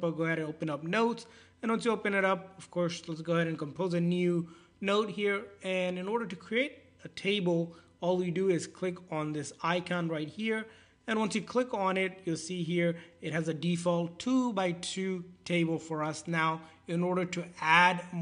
Go ahead and open up Notes. And once you open it up, of course, let's go ahead and compose a new note here. And in order to create a table, all you do is click on this icon right here and once you click on it, you'll see here it has a default 2 by 2 table for us. Now, in order to add